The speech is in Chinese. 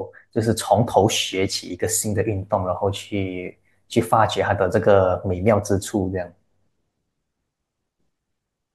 就是从头学起一个新的运动，然后去去发掘它的这个美妙之处，这样